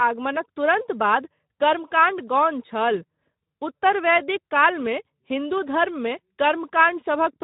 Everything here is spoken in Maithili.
आगमनक तुरन्त बाद कर्मकाण्ड गौण छल, उत्तरवैदिक कालमे हिन्दू धर्ममे कर्मकाण्डसभक